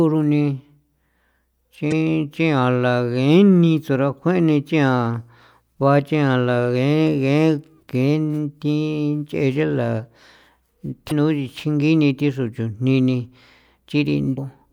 chi chia la geni tsarokjue ni chiaa gua chia la ye ye kain thi nch'e xela thinoo xichjingi ni thi xro chujni ni chirindu